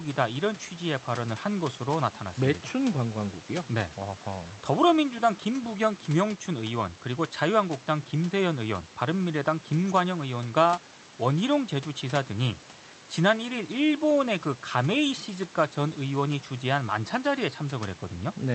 이런 취지의 발언을 한 것으로 나타났습니다. 매춘 관광국이요? 네. 어허. 더불어민주당 김부겸, 김영춘 의원 그리고 자유한국당 김세현 의원, 바른미래당 김관영 의원과 원희룡 제주지사 등이 지난 1일 일본의 그 가메이 시즈카 전 의원이 주재한 만찬 자리에 참석을 했거든요. 네.